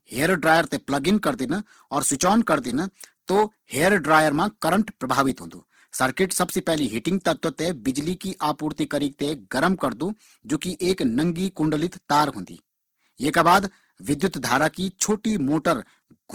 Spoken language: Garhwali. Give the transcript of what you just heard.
हेयर ड्रायर ते प्लग इन करदिन तो हेयर ड्राइयॉ मा करंट प्रवाहित होन्दु यु करंट करंट सब्सिडी पैली हिटिंग तत्व ते गर्म करदु फिर एक छोटा सा